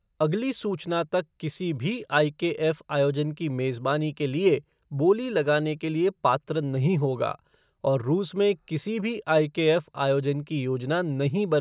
अगली सूचना तक किसी भी आईकेएफ़ आयोजन की मेज़बानी के लिए बोली लगाने के लिए पात्र नहीं होगा और रूस में किसी भी आईकेएफ़ आयोजन की योजना नहीं